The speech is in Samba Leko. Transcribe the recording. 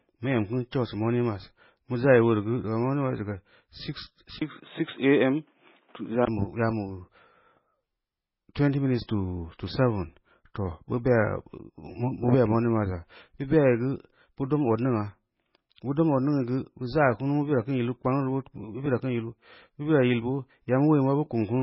mu em kin chuch morning mass mu ja’i uleureu geu zong morning mass ko bam keu yaanbu tuenig minute to seven, too bu beya mu beya morning mass da, bu beyai geu bu dom oduningna, bu dam odining neu geu bu za’a kunu bu bira kun yilu, bu bilayi yilboo yamu uleui ma bu kum kunu